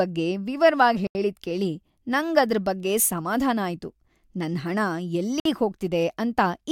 ಬಗ್ಗೆ ವಿವರ್ವಾಗ್‌ ಹೇಳಿದ್ಕೇಳಿ ನಂಗ್‌ ಅದ್ರ್‌ ಬಗ್ಗೆ ಸಮಾಧಾನ ಆಯ್ತು. ನನ್ ಹಣ ಎಲ್ಲಿಗ್ ಹೋಗ್ತಿದೆ ಅಂತ